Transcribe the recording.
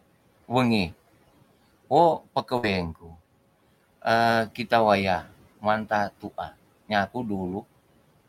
wengi wo pakeweng ku kita waya manta tua nyaku dulu